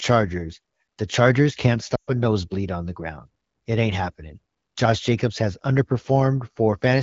Chargers. The Chargers can't stop a nosebleed on the ground. It ain't happening. Josh Jacobs has underperformed for fantasy